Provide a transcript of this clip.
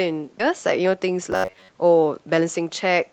in years like you know things like oh balancing cheques